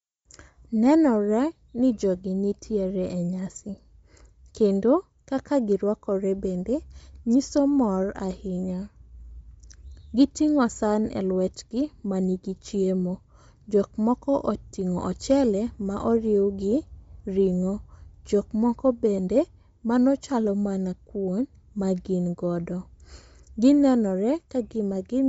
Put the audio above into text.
Nenore ni jogi nitiere e nyasi kendo kaka girwakore bende nyiso mor ahinya. Giting'o san e lwetgi manigi chiemo, jok moko oting'o ochele ma oriw gi ring'o, jok moko bende mano chalo mana kuon ma gin godo. Ginenore ka gima gin